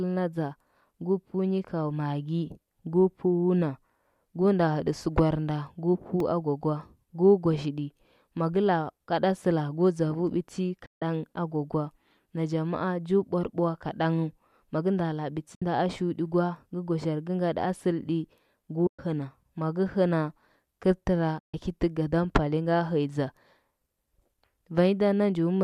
sɚlna ja kɚl pu kei magi, go pu wna, go nda hɚdɚ go wu agwa kwa. Go gwazhiɗi maga laa kaɗa sɚla go dzavu biti kaɗan agwa kwa najang ma ji bwarbwa kadangh magɚ nda la bitinda a shiuɗɚ kwa, gɚ gwazhar gɚ ngaɗe a sɚlti go hɚna maga hɚna kɚl tɚra i tɚkɚ gadam palinga hɚyadza vanyi da nda njo